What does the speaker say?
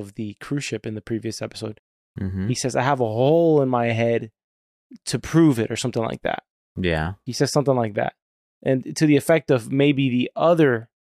of the cruise ship in the previous episode. Mm-hmm. He says, "I have a hole in my head to prove it," or something like that. Yeah, he says something like that, and to the effect of maybe the other